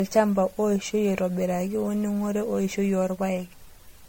olchampa oishio aitobiraki oning'ore eishioi oorpaek.